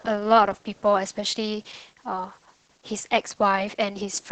a lot of people especially uh his ex wife and his